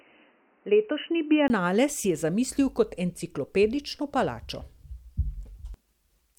Letošnji bienale si je zamislil kot Enciklopedično palačo.